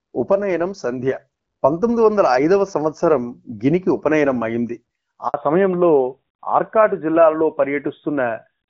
ఉపనయనం సంధ్య పంతొమ్మిది వందల ఐదవ సంవత్సరం గినికి ఉపనయనం అయింది సమయంలో ఆర్కాటు జిల్లాలో పర్యటిస్తున్న